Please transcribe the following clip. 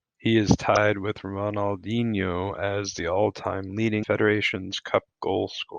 He is tied with Ronaldinho as the all-time leading Confederations Cup goalscorer.